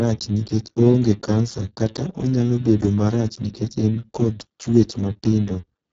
rach nikech oonge kansa kata onyalo bedo ma rach nikech en kod chuech matindo